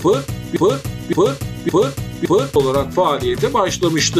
yapı olarak faaliyete başlamıştır.